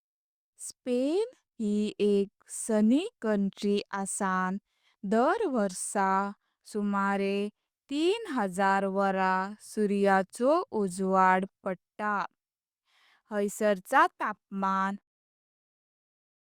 स्पेन ही एक sunny country आसा दर वर्ष सुमारे तीन हजार वरा सूर्याचो उजवाड पडता। हैसर्च तापमान सौम्य आसला